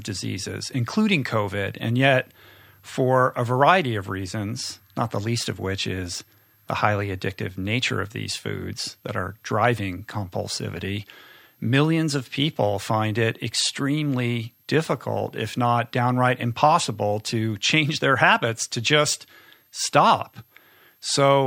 diseases, including COVID. And yet, for a variety of reasons, not the least of which is the highly addictive nature of these foods that are driving compulsivity, millions of people find it extremely difficult, if not downright impossible, to change their habits to just stop. So,